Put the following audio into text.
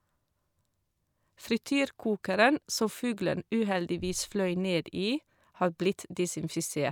Frityrkokeren som fuglen uheldigvis fløy ned i har blitt desinfisert.